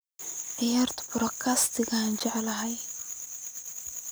ciyaaro podcast-ka aan jeclahay